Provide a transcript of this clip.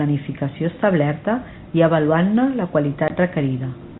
planificació establerta i avaluant-ne la qualitat requerida.